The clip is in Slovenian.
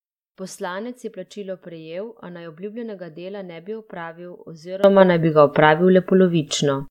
Poslanec je plačilo prejel, a naj obljubljenega dela ne bi opravil oziroma naj bi ga opravil le polovično.